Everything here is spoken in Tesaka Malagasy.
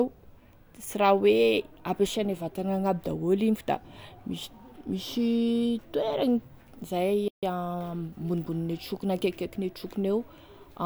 sy raha hoe ampiasaine vatany agny aby daoly igny fa da misy misy toeragny zay ambonimbonine trokiny akekikekine trokiny eo